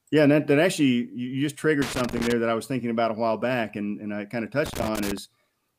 yeah, and that, that actually you just triggered something there that I was thinking about a while back, and and I kind of touched on is